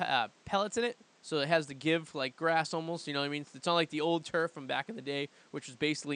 uh, pellets in it, so it has the give like grass almost. You know what I mean? It's not like the old turf from back in the day, which was basically